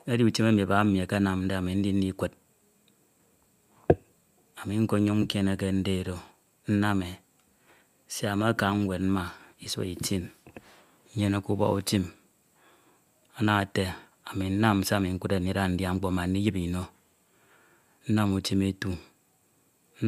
Edi ufin emi baba mmi akanamde ami ndi ndikud, ami nko nnyin nkiene ke nde oro nnam e siak maka ñwed mma isua etin nnyene ke ubọk utim ana ete ami nnam se ami nkudde ndida ndia mkpo mak ndiyip ino. Nnam utim etu